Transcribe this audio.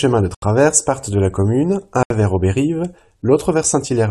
chemins de traverse partent de la commune, un vers Aubérive, l'autre vers Saint-Hilaire-le-Grand.